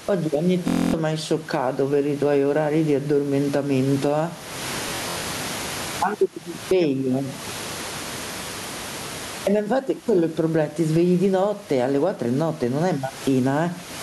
Oddio, ogni tanto mi hai scioccato per i tuoi orari di addormentamento, eh? Quando ti sveglio. E ma infatti quello è il problema, ti svegli di notte alle 4 di notte, non è mattina, eh?